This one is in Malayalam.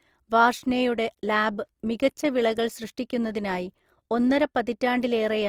വാർഷ്നെയുടെ ലാബ് മികച്ച വിളകൾ സൃഷ്ടിക്കുന്നതിനായി, ഒന്നര പതിറ്റാണ്ടിലേറെയായി